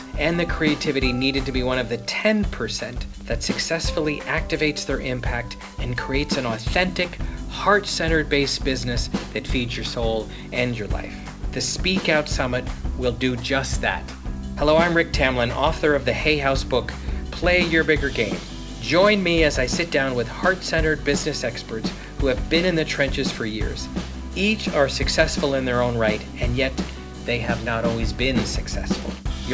and the creativity needed to be one of the 10% that successfully activates their impact and creates an authentic, heart centered based business that feeds your soul and your life? The Speak Out Summit will do just that. Hello, I'm Rick Tamlyn, author of the Hay House book, Play Your Bigger Game. Join me as I sit down with heart centered business experts who have been in the trenches for years. Each are successful in their own right, and yet they have not always been successful.